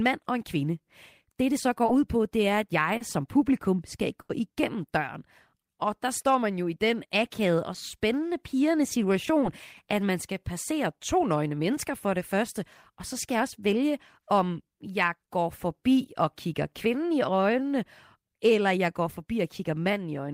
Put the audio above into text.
mand og en kvinde. Det, det så går ud på, det er, at jeg som publikum skal gå igennem døren. Og der står man jo i den akavede og spændende pigerne situation, at man skal passere to nøgne mennesker for det første, og så skal jeg også vælge, om jeg går forbi og kigger kvinden i øjnene, eller jeg går forbi og kigger manden i øjnene.